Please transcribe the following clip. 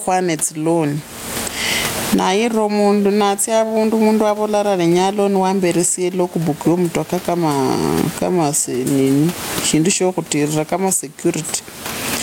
vwokhwana etsi laani nayiira mundu natsya avundu mundu wa volaa ari alenya looni. wamberesya lag book ya mutuka kama eshindu sha khutira kama security